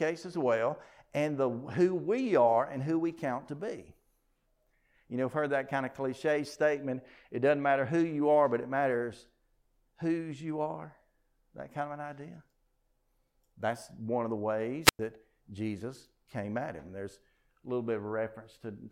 case as well, and the, who we are and who we count to be. You know, I've heard that kind of cliche statement it doesn't matter who you are, but it matters whose you are. That kind of an idea. That's one of the ways that Jesus came at him. There's a little bit of a reference to,